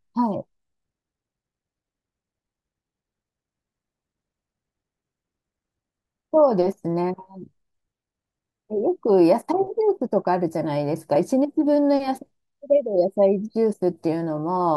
はいそうですね。よく野菜ジュースとかあるじゃないですか。1日分の野菜、取れる野菜ジュースっていうのも、